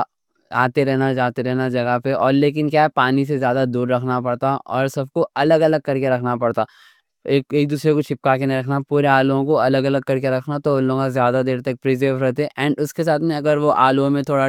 آتے جاتے رہنے جگہ پہ۔ لیکن پانی سے زیادہ دور رکھنا پڑتا اور سب کو الگ الگ کر کے رکھنا پڑتا ایک دوسرے کو چپکا کے نہیں رکھنا۔ پورے آلو کو الگ الگ کر کے رکھنا تو آلو زیادہ دیر تک پریزرو رہتے۔ اور اس کے ساتھ میں اگر آلو میں تھوڑا